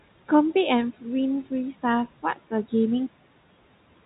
compete and win free stuff what's a gaming